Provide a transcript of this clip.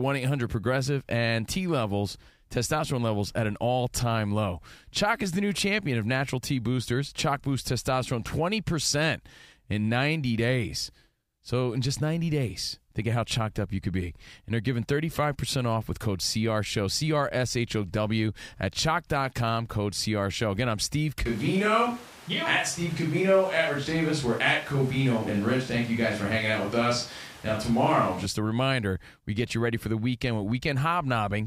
1 800 Progressive and T levels, testosterone levels at an all time low. Chalk is the new champion of natural T boosters. Chalk boosts testosterone 20% in 90 days. So, in just 90 days, think of how chalked up you could be. And they're giving 35% off with code CR Show, C R S H O W, at chalk.com, code CR Show. Again, I'm Steve Covino. You. At Steve Covino, at Rich Davis. We're at Covino and Rich. Thank you guys for hanging out with us. Now, tomorrow, just a reminder, we get you ready for the weekend with Weekend Hobnobbing,